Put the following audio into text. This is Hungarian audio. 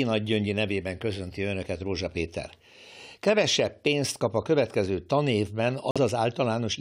Vínagy Gyöngyi nevében köszönti Önöket Rózsa Péter. Kevesebb pénzt kap a következő tanévben az az általános